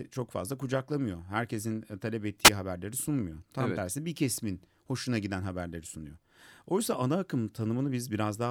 çok fazla kucaklamıyor. Herkesin e, talep ettiği haberleri sunmuyor. Tam evet. tersi bir kesimin hoşuna giden haberleri sunuyor. Oysa ana akım tanımını biz biraz daha